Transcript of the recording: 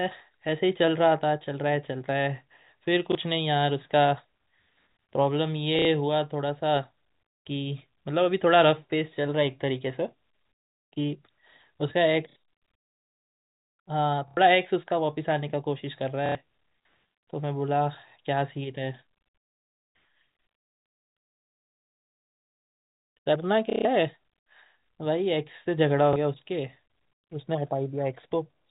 ऐसे ही चल रहा था चल रहा है चल रहा है फिर कुछ नहीं यार उसका प्रॉब्लम ये हुआ थोड़ा सा कि मतलब अभी थोड़ा रफ पेस चल रहा है एक तरीके से कि उसका एक्स हाँ थोड़ा एक्स उसका वापस आने का कोशिश कर रहा है तो मैं बोला क्या सीन है करना है भाई एक्स से झगड़ा हो गया उसके उसने हटा ही दिया एक्स को